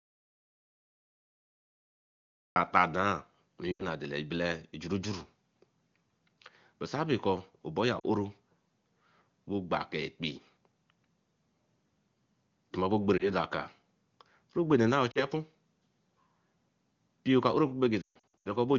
yoor ata daān nyobadde ebele jurujuru bor sabekor mpioyo ah oro wo gba kai ekpee, tuna ogberoyo darkaa tin ogbere ochenpor mpio ka oro kube geta ogee